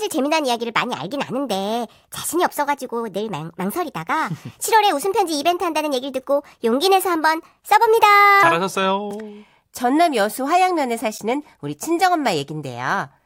재미난 이야기를 많이 알긴 아는데 자신이 없어가지고 늘 망, 망설이다가 7월에 웃음편지 이벤트 한다는 얘기를 듣고 용기 내서 한번 써봅니다. 잘하셨어요. 전남 여수 화양면에 사시는 우리 친정엄마 얘긴데요.